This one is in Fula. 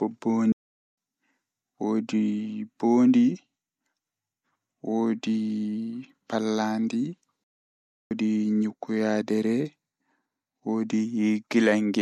bondi, woodi bondi, woodi pallandi, woodi nyukuyaadere, woodi gilangeeru.